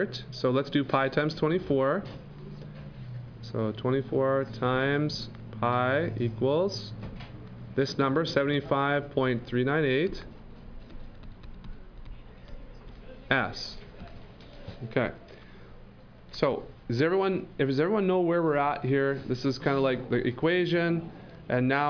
So let's do pi times 24. So 24 times pi equals this number, S Okay. So, does everyone, does everyone know where we're at here? This is kind of like the equation, and now